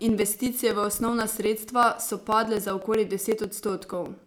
Investicije v osnovna sredstva so padle za okoli deset odstotkov.